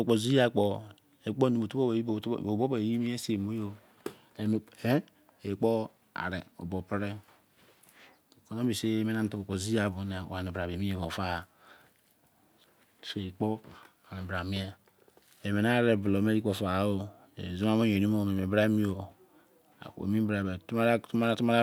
kpo zia ya kpo, me kunu ye mie sei mei, ekpo are bo pe-re emene tubo zia z bra mien kpo fa, emene sia doh zi ne bra mien fa, eneme bulo tubo fai tamara-bra